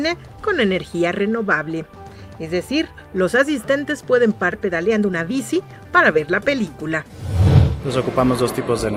con energía renovable. Es decir, los asistentes pueden participar pedaleando una bici para ver la película. Nos ocupamos dos tipos de